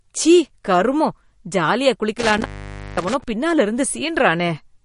ச்சீ கருமம், ஜாலியா குளிக்கலான்னா பின்னால இருந்து சீண்டறானே.